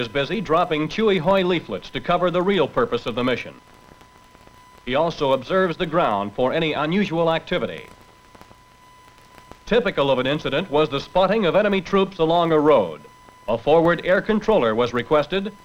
is busy dropping Chieu Hoi leaflets to cover the real purpose of the mission. He also observes the ground for any unusual activity. Typical of an incident was the spotting of enemy troops along a road. A forward air controller was requested